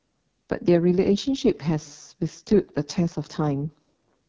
but their relationship has withstood the test of time